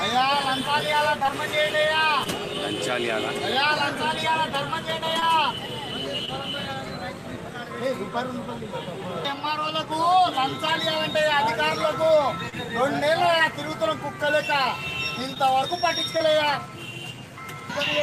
ఎంఆర్ఓలకు లంచాలు ఇవ్వాలంటే అధికారులకు రెండు నెలలు తిరుగుతున్న కుక్కలేక ఇంతవరకు పట్టించుకోలేదా